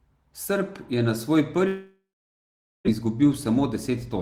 Srb je na svoj prvi izgubil samo deset